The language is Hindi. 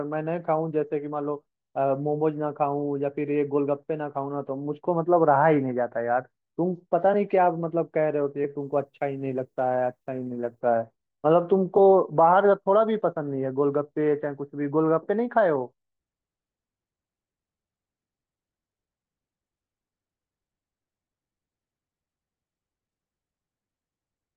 मैं नहीं खाऊं जैसे कि मान लो अ, मोमोज ना खाऊं या फिर ये गोलगप्पे ना खाऊं ना तो मुझको मतलब रहा ही नहीं जाता यार तुम पता नहीं क्या मतलब कह रहे हो कि ये तुमको अच्छा ही नहीं लगता है अच्छा ही नहीं लगता है मतलब तुमको बाहर का थोड़ा भी पसंद नहीं है गोलगप्पे चाहे कुछ भी गोलगप्पे नहीं खाए हो